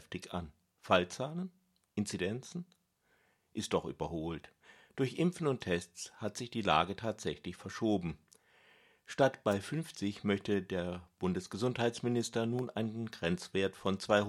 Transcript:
kräftig an. Fallzahlen? Inzidenzen? Ist doch überholt. Durch Impfen und Tests hat sich die Lage tatsächlich verschoben. Statt bei 50 möchte der Bundesgesundheitsminister nun einen Grenzwert von